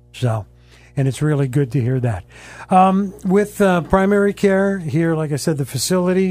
So, and it's really good to hear that. Um, with uh, primary care here, like I said, the facility,